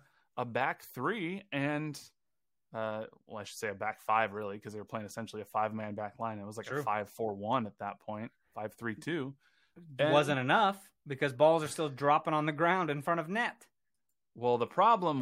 a back three and uh, well, I should say a back five really because they were playing essentially a five man back line. It was like True. a five four one at that point, five three two. And wasn't enough because balls are still dropping on the ground in front of net. Well, the problem